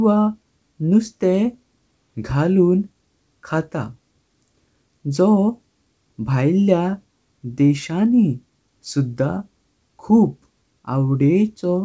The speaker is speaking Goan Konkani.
नुस्तेह घालून खातां जो भायल्यां देशांनी सुद्धा खूप आवडेंचो